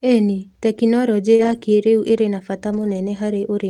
ĩni, tekinoronjĩ ya kĩrũ irĩ na bata mũnene harĩ